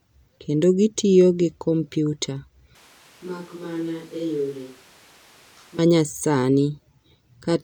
kendo gitiyo gi kompyuta mak mana e yore manyasani kata